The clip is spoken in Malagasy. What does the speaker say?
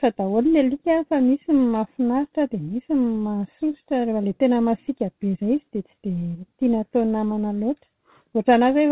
daholo ny alika fa misy ny mahafinaritra ary ny misy ny mahasosotra, raha vao ilay tena masiaka be ireny tsy dia tiana hatao namana loatra, ohatranà izao